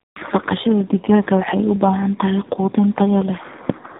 Dhaqashada digaaga waxay u baahan tahay quudin tayo leh.